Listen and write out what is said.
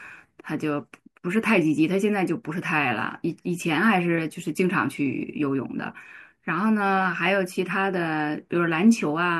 他就不不是太积极。他现在就不是太了，以以前还是就是经常去游泳的。然后呢，还有其他的，比如篮球啊，